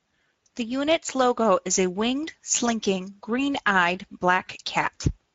The Unit's logo is a winged, slinking, green-eyed, black cat.